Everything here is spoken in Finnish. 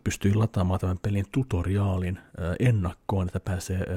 pystyy lataamaan tämän pelin tutoriaalin äh, ennakkoon, että pääsee äh,